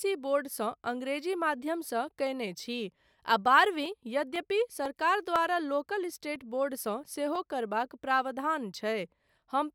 board सँ अङ्ग्रेजी माध्यमसँ कयने छी आ बारहवीं यद्यपि सरकार द्वारा लोकल स्टेट बोर्ड सँ सेहो करबाक प्रावधान छै, हम